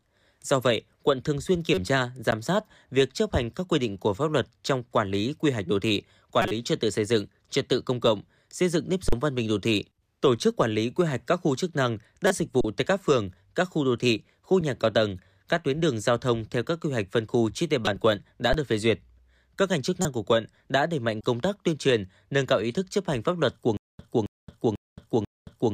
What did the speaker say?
Do vậy, quận thường xuyên kiểm tra, giám sát việc chấp hành các quy định của pháp luật trong quản lý quy hoạch đô thị, quản lý trật tự xây dựng, trật tự công cộng, xây dựng nếp sống văn minh đô thị, tổ chức quản lý quy hoạch các khu chức năng, đất dịch vụ tại các phường, các khu đô thị, khu nhà cao tầng, các tuyến đường giao thông theo các quy hoạch phân khu trên địa bàn quận đã được phê duyệt. Các ngành chức năng của quận đã đẩy mạnh công tác tuyên truyền, nâng cao ý thức chấp hành pháp luật của người